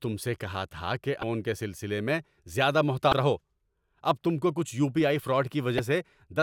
تم سے کہا تھا کہ فون کے سلسلے میں زیادہ محتاط رہو۔ اب تم کو کچھ یو پی آئی فراڈ کی وجہ سے